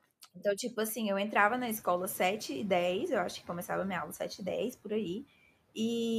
Então, tipo assim, eu entrava na escola 7 e 10, eu acho que começava minha aula 7 e 10 por aí, e,